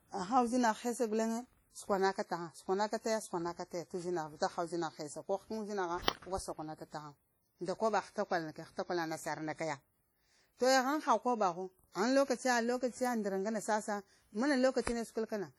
Ha uzinah hesa guleŋe səkwana tahan, səkwana ka taya səkwana taya t'uzinah vita haha uzinah hesa ko həkəna uzina ha gu ka sakwa na ta tahay guka sakwana tahaŋ nda koɓah hətakwal na kaya hətakwala nasar na ka ya to aya ha koɓa ghu? Gha lokaciya lokaciya ndra sasa, mana lokacye səkwal kana,